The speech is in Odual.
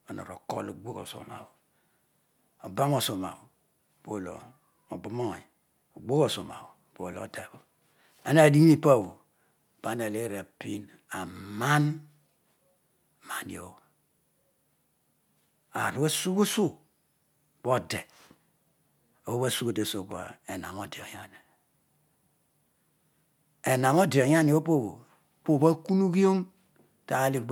Ana olukol ogbogh osuroo bho obunosuma polo abap ony, ogbogh osumabho polo adebho ana digh roipabho paia na leer abin anan paniobho aar olo asneghe enan ode oyariopobho pobho akwu ghoro taan olo